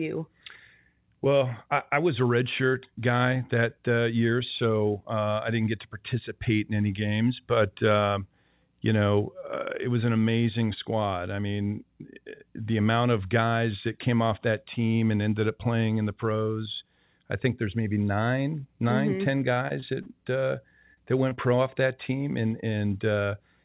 you? Well, I, I, was a redshirt guy that uh, year, so uh, I didn't get to participate in any games. But um, you know, uh, it was an amazing squad. I mean, the amount of guys that came off that team and ended up playing in the pros. I think there's maybe nine, nine, mm-hmm. ten guys that uh, that went pro off that team, and and uh,